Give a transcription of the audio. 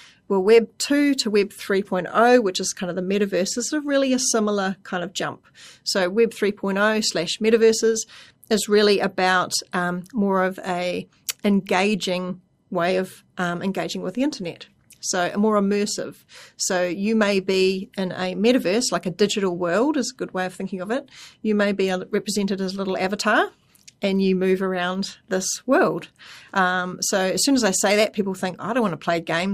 Well, Web 2 to Web 3.0, which is kind of the metaverse, is really a similar kind of jump. So, Web 3.0 slash metaverses is really about um, more of a engaging way of um, engaging with the internet so more immersive. So you may be in a metaverse, like a digital world is a good way of thinking of it. You may be represented as a little avatar and you move around this world. Um, so as soon as I say that, people think, I don't want to play games